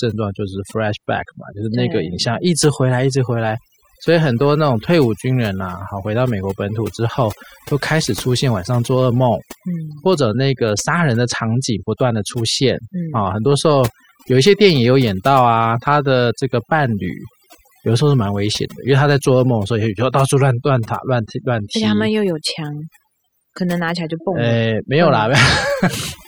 症状就是 flash back 嘛，就是那个影像一直回来，一直回来。所以很多那种退伍军人呐，好回到美国本土之后，就开始出现晚上做噩梦，嗯，或者那个杀人的场景不断的出现，嗯啊，很多时候有一些电影有演到啊，他的这个伴侣有时候是蛮危险的，因为他在做噩梦，时候，也许就到处乱乱打乱踢乱踢，而且他们又有枪，可能拿起来就蹦，哎，没有啦，